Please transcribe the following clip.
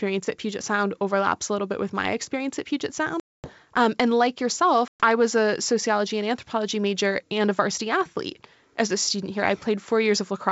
experience at Puget Sound overlaps a little bit with my experience at Puget Sound. Um, and like yourself, I was a sociology and anthropology major and a varsity athlete. As a student here, I played four years of